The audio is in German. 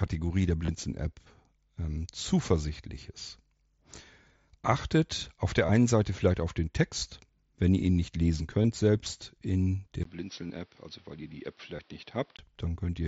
Kategorie der Blinzen-App ähm, Zuversichtliches. Achtet auf der einen Seite vielleicht auf den Text, wenn ihr ihn nicht lesen könnt, selbst in der Blinzeln-App, also weil ihr die App vielleicht nicht habt, dann könnt ihr